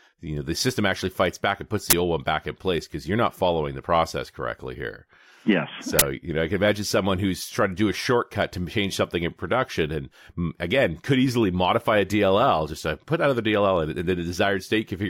you know, the system actually fights back and puts the old one back in place because you're not following the process correctly here. Yes. So, you know, I can imagine someone who's trying to do a shortcut to change something in production and again, could easily modify a DLL, just uh, put out of the DLL and, then the desired state configuration